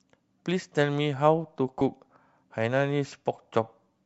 please tell me how to cook Hainanese Pork Chop